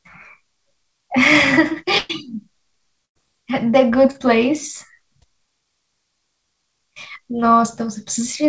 The Good Place, Nossa, então você precisa assistir